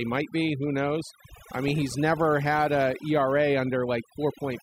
might be. Who knows? I mean, he's never had a ERA under like 4.5